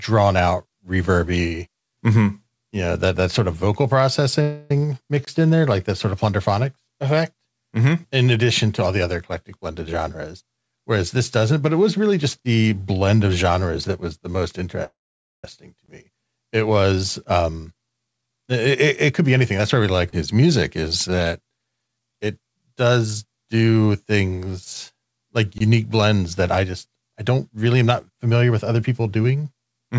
drawn out reverby, mm-hmm. you know, that that sort of vocal processing mixed in there, like that sort of plunderphonics effect mm-hmm. in addition to all the other eclectic blend of genres. Whereas this doesn't, but it was really just the blend of genres that was the most interesting to me. It was, um, it, it, it could be anything. That's what we like his music is that it does do things like unique blends that I just I don't really am not familiar with other people doing